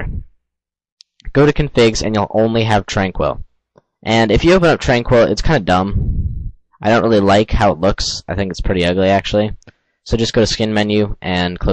Go to configs, and you'll only have Tranquil. And if you open up Tranquil, it's kind of dumb. I don't really like how it looks. I think it's pretty ugly, actually. So just go to skin menu and close